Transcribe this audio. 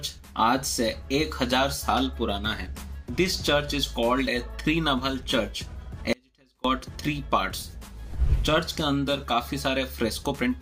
आज से 1000 साल पुराना है this church is called a three naval church as got three parts church के अंदर काफ़ी सारे फ्रेस्को प्रिंटिंग्स